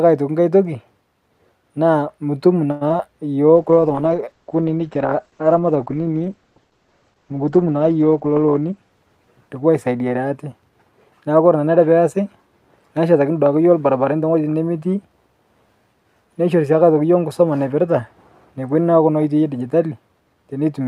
ake aitoki nkae toki naa mutum naa yuo kulo tung'ana kunini kira laramatak kunini mukutum naa yuo kulo looni likipoo aisaidiarie ate, naa kore nanare peasi neshetakini duake yuoo lbarbarani teng'ojitin nemetii, neishorii sii aitoki yuo nkusoma naipirita nekoni naa kuna oitoi edijitali tenetumiari.